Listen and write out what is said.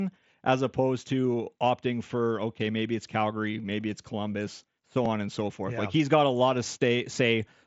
as opposed to opting for, okay, maybe it's Calgary, maybe it's Columbus, so on and so forth. Yeah. Like he's got a lot of stay, say,